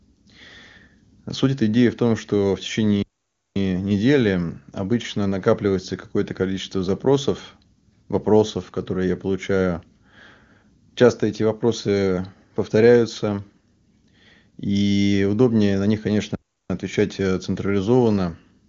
Суть этой идеи в том, что в течение недели обычно накапливается какое-то количество запросов, вопросов, которые я получаю. Часто эти вопросы повторяются, и удобнее на них, конечно, отвечать э, централизованно –